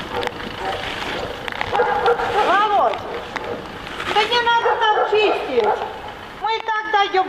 Володь, да не надо там чистить. Мы и так даем.